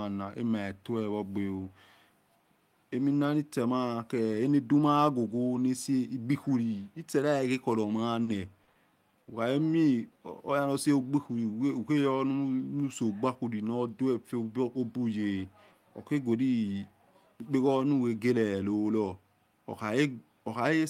mana ema ke tuel wo gbe oh heminanitse mana nadumaghogho nase igbikwili itselalehe kholor mana huho hemooya noseh igbikwili noduefobuye huhegweli epekholor nuhegelelolor huha helase